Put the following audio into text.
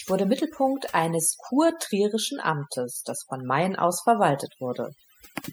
wurde Mittelpunkt eines kurtrierischen Amtes, das von Mayen aus verwaltet wurde.